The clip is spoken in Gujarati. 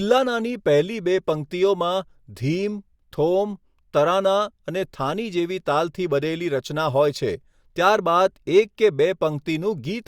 તિલ્લાનાની પહેલી બે પંક્તિઓમાં ધીમ, થોમ, તરાના અને થાની જેવી તાલથી બનેલી રચના હોય છે, ત્યારબાદ એક કે બે પંક્તિનું ગીત